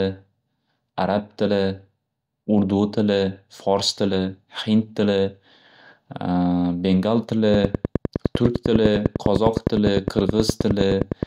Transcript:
arab tili, urdu tili, fors tili, hindi tili, bengal tili, turk tili, qozoq tili, qirg'iz tili,